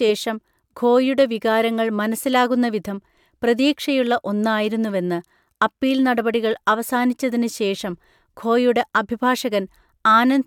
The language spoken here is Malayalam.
ശേഷം ഖോയുടെ വികാരങ്ങൾ മനസിലാകുന്ന വിധം പ്രതീക്ഷയുള്ള ഒന്നായിരുന്നുവെന്ന് അപ്പീൽ നടപടികൾ അവസാനിച്ചതിന് ശേഷം ഖോയുടെ അഭിഭാഷകൻ ആനന്ദ്